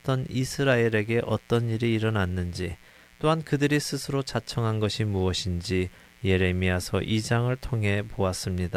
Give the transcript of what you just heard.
팠던 이스라엘에게 어떤 일이 일어났는지 또한 그들이 스스로 자청한 것이 무엇인지 예레미야서 2장을 통해 보았습니다.